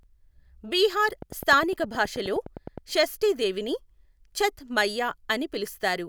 బీహార్ స్థానిక భాషలో షష్ఠి దేవిని ఛత్ మైయ్యా అని పిలుస్తారు.